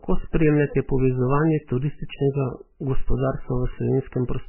Kako spremljate povezovanje turističnega gospodarstva v slovenskem